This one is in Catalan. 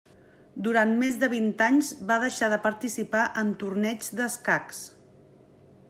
Durant més de vint anys va deixar de participar en torneigs d'escacs.